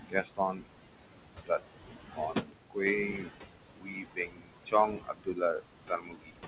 Gaston Dutronquoy Wee Beng Chong Abdullah Tarmugi